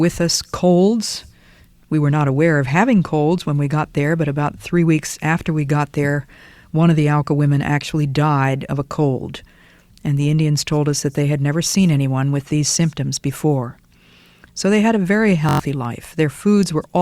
with us colds. We were not aware of having colds when we got there, but about three weeks after we got there, one of the Auca women actually died of a cold, and the Indians told us that they had never seen anyone with these symptoms before. So they had a very healthy life. Their foods were